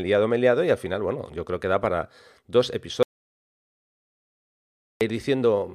he liado, me he liado y al final, bueno, yo creo que da para dos episodios a ir diciendo